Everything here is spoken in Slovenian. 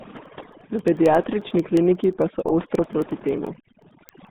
Na pediatrični kliniki pa so ostro proti temu.